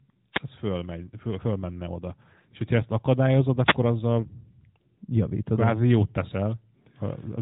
ez fölmegy, föl, fölmenne oda. És hogyha ezt akadályozod, akkor azzal javítod. Kvázi jót teszel az